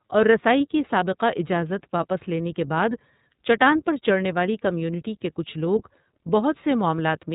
اور رسائی کی سابقہ اجازت واپس لینے کے بعد چٹان پر چڑھنے والی کمیونٹی کے کچھ لوگ بہت سے معاملات